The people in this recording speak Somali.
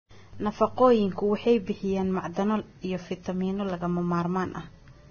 Nafaqooyinku Waxay bixiyaan macdano iyo fiitamiinno lagama maarmaan ah.